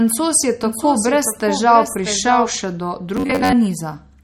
Francoz je tako brez težav prišel še do drugega niza.